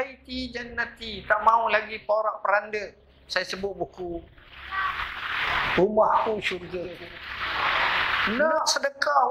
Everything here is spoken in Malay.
baiti jannati tak mau lagi porak peranda saya sebut buku rumahku syurga ku nak sedekah